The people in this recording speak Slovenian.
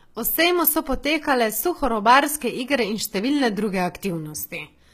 O sejmu so potekale suhorobarske igre in številne druge aktivnosti.